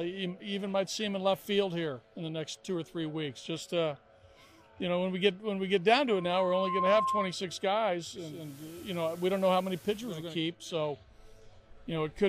you, even might see him in left field here in the next two or three weeks. Just uh, you know, when we get when we get down to it now, we're only going to have 26 guys, and you know, we don't know how many pitchers we're going to keep. So, you know, it could